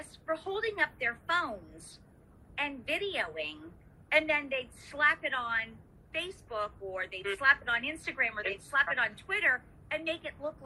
for holding up their phones and videoing, and then they'd slap it on Facebook or they'd mm. slap it on Instagram or they'd slap it on Twitter and make it look